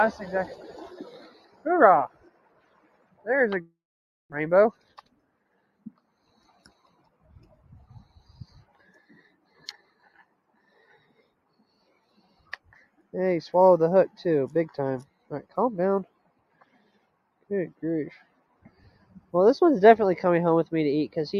that's exactly. Hoorah! There's a rainbow. Hey, he swallowed the hook too, big time. Alright, calm down. Good grief. Well, this one's definitely coming home with me to eat because he